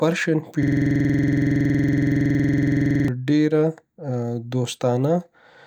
پرشین پیشو ډیره دوستانه